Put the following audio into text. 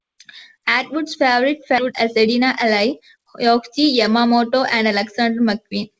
Atwood's favorite fashion include Azzedine Alaia., Yohji Yamamoto and Alexander McQueen.